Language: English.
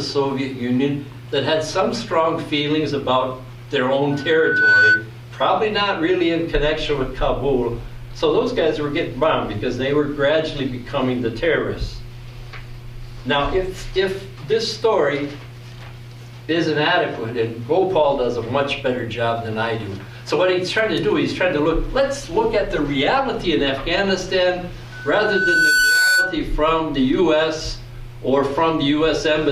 Soviet Union that had some strong feelings about their own territory, probably not really in connection with Kabul, so those guys were getting bombed because they were gradually becoming the terrorists. Now, if, if this story is inadequate, and Gopal does a much better job than I do. So what he's trying to do, he's trying to look, let's look at the reality in Afghanistan rather than the reality from the U.S. or from the U.S.